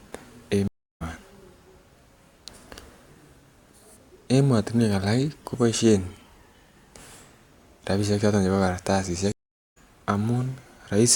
emetnywan emotinwek alak ih koboisien rapisiek choton chebo kartasisiek amun roisi